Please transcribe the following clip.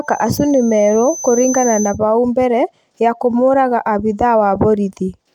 acu nĩ merũ kuringana na bau mbere ya kũmũraga abitha wa borithi